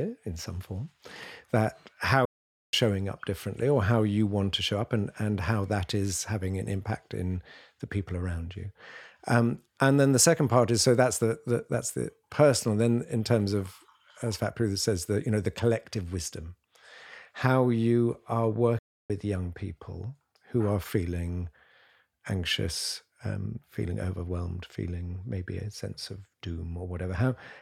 in some form, that how showing up differently or how you want to show up and, and how that is having an impact in the people around you. Um, and then the second part is so that's the, the that's the personal. Then in terms of as Fat Pruther says, the you know the collective wisdom, how you are working with young people who are feeling anxious, um, feeling overwhelmed, feeling maybe a sense of doom or whatever. How